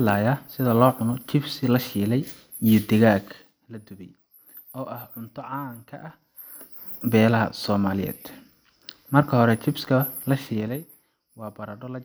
hadlayaa sida loo cuno chips la shiilay iyo digaag la dubay, oo ah cunto caan ah oo laga helaha meelo badan oo adduunka ah. Marka hore, chips ka la shiilay waa baradho la